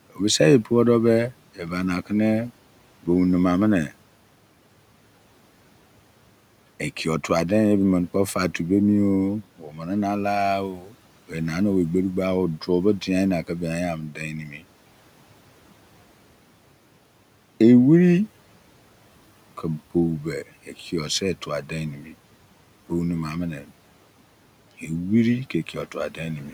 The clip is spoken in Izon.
Bi seye buo dede eba na kene bounama be ekiyo tuadein yebe mene kpo patu bemiyo omene nakqha o owu dube diapana bianyamene deinimi ewir ke bou be ekiyosi tuadeinimi bou nema mene ewiri kekiyor tua deinimii